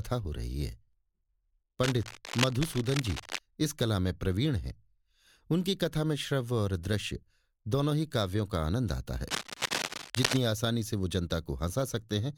कथा हो रही है पंडित मधुसूदन जी इस कला में प्रवीण हैं उनकी कथा में श्रव्य और दृश्य दोनों ही काव्यों का आनंद आता है जितनी आसानी से वो जनता को हंसा सकते हैं